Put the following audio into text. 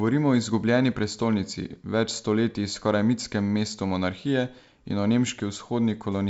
Govorim o izgubljeni prestolnici, več stoletij skoraj mitskem mestu monarhije, in o nemški vzhodni